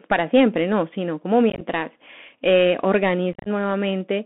para siempre, no, sino como mientras eh, organizan nuevamente.